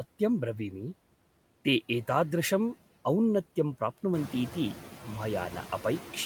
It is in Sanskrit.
सत्यं ब्रवीमि, ते एतादृशम् औन्नत्यं प्राप्नुवन्तीति मया न अपैक्ष्यत।